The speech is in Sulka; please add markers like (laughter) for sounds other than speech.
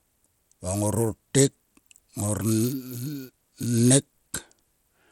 va ngor orpeik. ngor (unintelligible) ornek